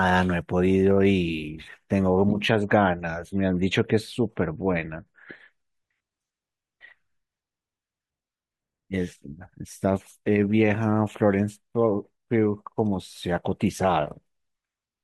no he podido ir. Tengo muchas ganas. Me han dicho que es súper buena. Es, esta eh, vieja Florence Pugh, Pugh como se ha cotizado.